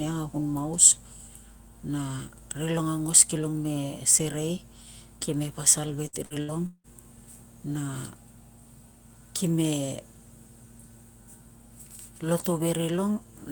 nia ia, ka kun maus na rilong aongos na rilong aungos kilong me serei. Ki me pasal ve rilong na kime lotu ve rilong